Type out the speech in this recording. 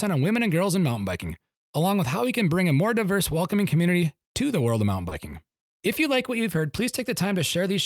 on women and girls in mountain biking, along with how we can bring a more diverse, welcoming community to the world of mountain biking. If you like what you've heard, please take the time to share these